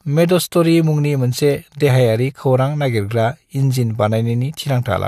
मेडस्ट'री मुंनि मोनसे देहायारि खौरां नागिरग्रा इन्जिन बायनायनि थिरांथा